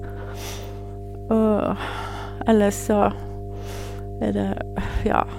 Og ellers så er det, ja.